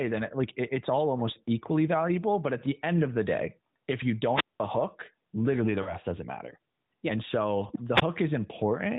then it, like it, it's all almost equally valuable. But at the end of the day, if you don't a hook, literally the rest doesn't matter. Yeah. And so the hook is important.